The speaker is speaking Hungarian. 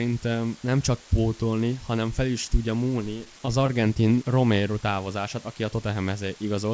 szerintem nem csak pótolni, hanem fel is tudja múlni az argentin Romero távozását, aki a Tottenhamhez igazolt.